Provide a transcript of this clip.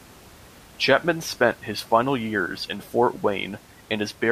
Chapman spent his final years in Fort Wayne and is